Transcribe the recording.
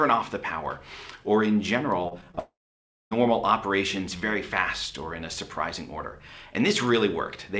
off the power, or in general, normal operations very fast or in a surprising order. And this really worked. They